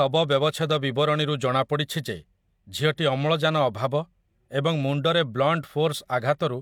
ଶବ ବ୍ୟବଚ୍ଛେଦ ବିବରଣୀରୁ ଜଣାପଡ଼ିଛି ଯେ ଝିଅଟି ଅମ୍ଳଜାନ ଅଭାବ ଏବଂ ମୁଣ୍ଡରେ 'ବ୍ଲଣ୍ଟ୍ ଫୋର୍ସ୍' ଆଘାତରୁ